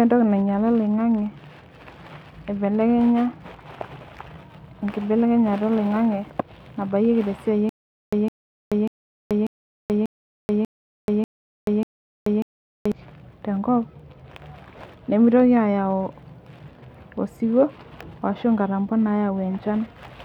Orentoki nainyala oloing'ang'e aibelekenya enkibelekenyata oloing'ang'e nabayieki tesiai tenkop nemeitoki ayau osiwo ashu nkatambo nayau enchan.